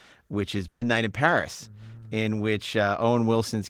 which is Midnight in Paris, mm in which uh, Owen Wilson's